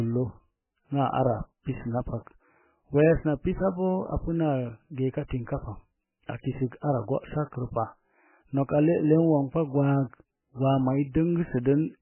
naa ara pisə pak wees na pisa bo apunaa geeka tingka pa a kisək ara go'sak rə pa nok a le'len womɓa gwang gwaama i dəngəssə dən